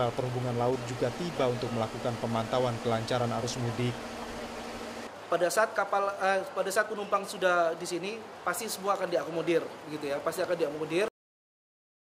Perhubungan Laut juga tiba untuk melakukan pemantauan kelancaran arus mudik pada saat kapal eh, pada saat penumpang sudah di sini pasti semua akan diakomodir gitu ya pasti akan diakomodir